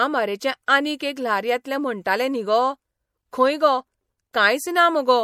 म्हामारेचें आनीक एक ल्हार येतलें म्हणटाले न्ही गो? खंय गो, कांयच ना मुगो!